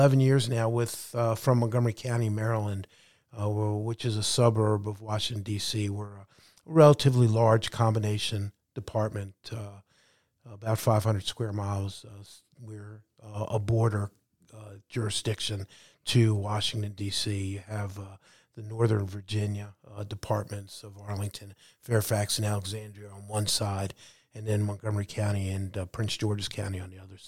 11 years now with uh, from Montgomery County, Maryland, uh, which is a suburb of Washington D.C. We're a relatively large combination department, about 500 square miles. we're a border jurisdiction to Washington D.C. You have the Northern Virginia uh, departments of Arlington, Fairfax, and Alexandria on one side, and then Montgomery County and uh, Prince George's County on the other